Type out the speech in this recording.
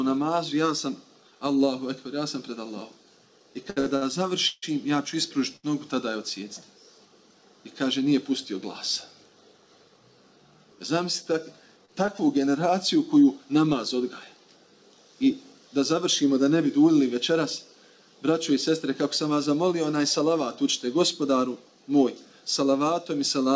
u namazu, ja sam Allahu ekvar, ja sam pred Allahom. I kada završim, ja ću ispružiti nogu, tada je ocijeciti. I kaže, nije pustio glasa. Zamislite tak, takvu generaciju koju namaz odgaja. I da završimo, da ne bi duljili večeras, braćo i sestre, kako sam vas zamolio, onaj salavat učite gospodaru moj, salavatom i salamom,